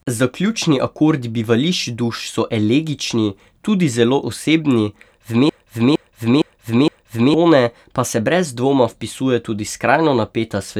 Zaključni akordi Bivališč duš so elegični, tudi zelo osebni, v tone pa se brez dvoma vpisuje tudi skrajno napeta